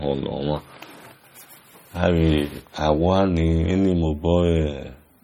nomhan awa ni mobor